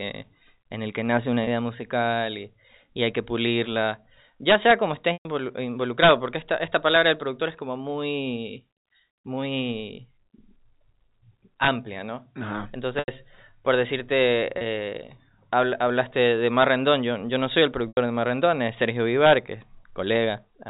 que, en el que nace una idea musical y, hay que pulirla ya sea como estés involucrado, porque esta, esta palabra del productor es como muy, muy amplia, ¿no? Entonces, por decirte, eh, hablaste de Marrendón, yo, yo no soy el productor de Marrendón, es Sergio Vivar, que es colega,